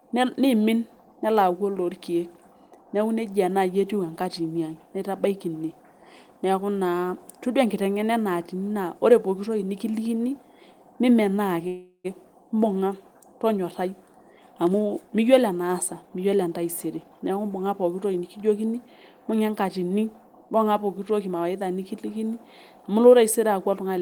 lememing',neiimin, nelo aaku noo ilkeek, neaku neja naii etiu enkatini nai naitabaki inie, neaku naa itodua nkitengena enaatini naa ore pooki toki nikilikini mimenaa ake, imbung'a tonyorai amuu miyolo enaasa, miyolo taiserr naaku imbung'a pooki toki nikijokini, imbung'a enkatini, imbung'a pooki toki mawaida nikilikini amu ilo taisere aaku oltungani